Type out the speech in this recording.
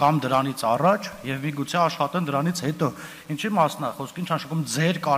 կամ դրանից առաջ եւ միգուցե աշխատեն դրանից հետո։ Ինչի մասն է խոսքը, ինչ անշկում ձեր